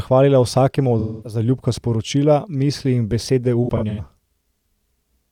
zahvalila vsakemu za ljubka sporočila, misli in besede upanja.